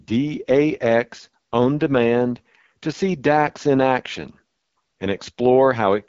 DAX on demand to see DAX in action and explore how it